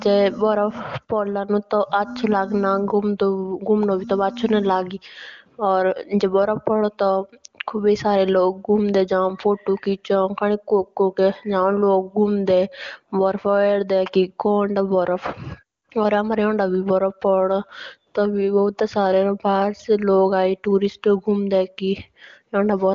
जे बरफ पोदनु तो लग ना आचो घूमदो।